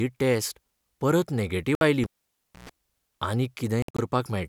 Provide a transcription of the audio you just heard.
test परत negative आयली आनीक कितेंय करपाक